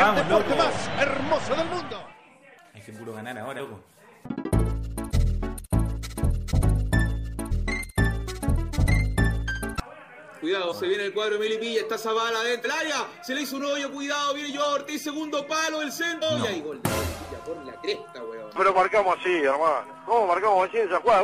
del deporte más hermoso del mundo. Hay que puro ganar ahora, loco. Cuidado, se viene el cuadro de Melipilla, está Zabala dentro del área, se le hizo un hoyo, cuidado, viene Jordi, segundo palo del centro. Y ahí gol de por la cresta, weón. Pero marcamos así, hermano? ¿Cómo marcamos así en esa jugada?